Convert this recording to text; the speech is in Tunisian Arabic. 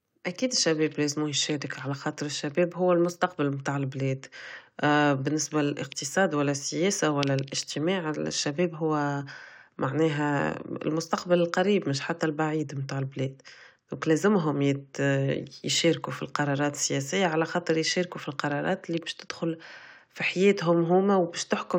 اكيد الشباب اازم يشارك على خاطر الشباب هو المستقبل متاع البلاد بالنسبة الاقتصاد ولا السياسة ولا الاجتماع الشباب هو معناها المستقبل القريب مش حتى البعيد متاع البلاد donc لازمهم يشاركو فلقرارات السياسية على خاكر يشاركوا فلقرارات اللي بش تدخل في حياتهم و بش تحكم